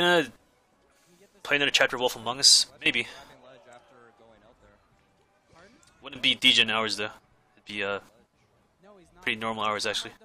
gonna play another chapter of Wolf Among Us? Maybe. Wouldn't be DJ hours though. It'd be uh pretty normal hours actually.